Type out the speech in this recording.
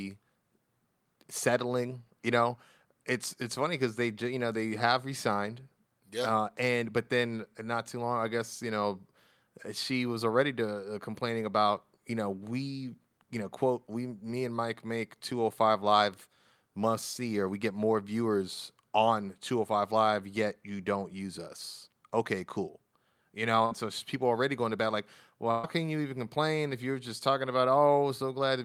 settling, you know it's it's funny because they you know they have resigned, yeah, uh, and but then not too long, I guess you know, she was already to, uh, complaining about you know we you know quote we me and Mike make two hundred oh five live must see or we get more viewers on 205 live yet you don't use us okay cool you know and so people already going to bed like well how can you even complain if you're just talking about oh so glad to